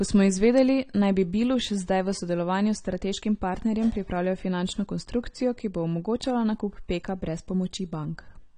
Kot smo izvedeli, naj bi Biluš zdaj v sodelovanju s strateškim partnerjem pripravljal finančno konstrukcijo, ki bo omogočala nakup Peka brez pomoči bank.